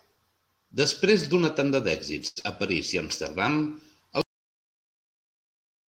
Després d'una tanda d'èxits a París i Amsterdam,